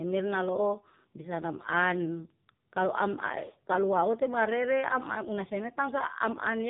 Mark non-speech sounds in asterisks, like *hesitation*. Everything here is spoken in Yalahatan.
unahsemerna loo bisa nam an, kalu am ae *hesitation* kalu waote marere am unahsemeta sa am anya